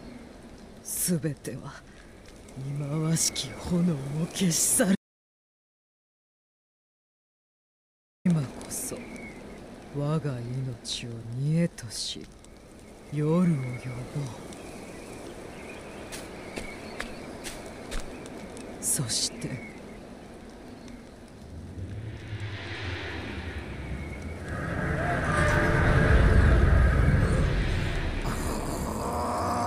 全ては忌まわしき炎を消し去る今こそ我が命を煮えとし夜を呼ぼうそして